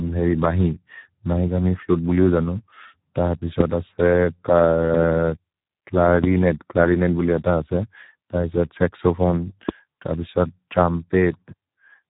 हेरि बहि। भहि क मि फ्लुत् बुलिओ जनो। ते अर्फिसात् असे च्लरिनेत्, च्लरिनेत् बुलिओ त असे। ते अर्फिसात् सक्सोफोने। ते अर्फिसात् त्रुम्पेत्।